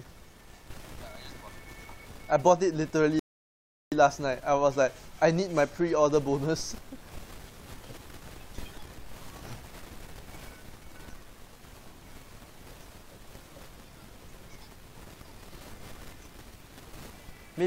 I bought it literally last night I was like I need my pre-order bonus